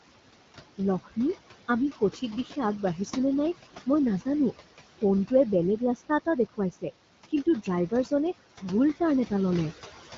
লক্ষ্মী, আমি সঠিক দিশে আগবাঢ়িছো নে নাই মই নাজানো। ফোনটোৱে বেলেগ ৰাস্তা এটা দেখুৱাইছে কিন্তু ড্ৰাইভাৰজনে ভুল টাৰ্ণ এটা ল'লে।